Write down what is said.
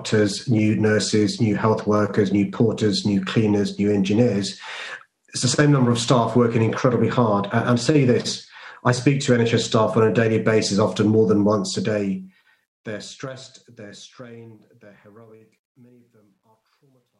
doctors, new nurses, new health workers, new porters, new cleaners, new engineers. It's the same number of staff working incredibly hard. And, and say this I speak to NHS staff on a daily basis, often more than once a day, they're stressed, they're strained, they're heroic. Many of them are traumatized